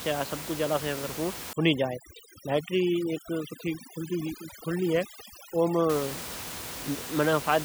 اللہ سائین جی طرفان لائٹریکھلیلی جا ہے تو سب کجھ ھنی جا ہے۔ لائٹری منان کھللی ہے۔ اویم